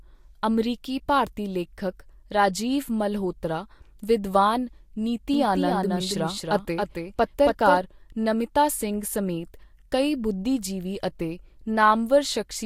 ਅਮਰੀਕੀ ਭਾਰਤੀ ਲੇਖਕ ਰਾਜੀਵ ਮਲਹੋਤਰਾ, ਵਿਦਵਾਨ ਨਿਤਿਆਨੰਦ ਮਿਸ਼ਰਾ ਅਤੇ ਪੱਤਰਕਾਰ ਨਮਿਤਾ ਸਿੰਘ ਸਮੇਤ ਕਈ ਬੁੱਧੀਜੀਵੀ ਅਤੇ ਨਾਮਵਰ ਸ਼ਖਸੀਅਤਾਂ